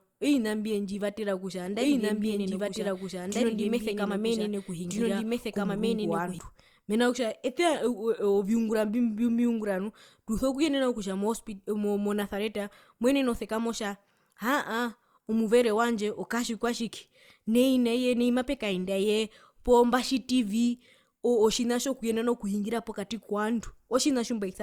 oovina mbyendjivatera kutja andarire ndinondi mesekama menenene okuhungira momurunngu ovandu mena rokutja taa oviungura mbimbiungura tuso kuyenena kutja monasareta nu moenene osekama otja haa aaa omuvere wandje okatjikwatjike poo nai nai mapekaendaye poo mbatjitivii oo tjina tjo kuhungira pokati kovandu otjina tjimabisa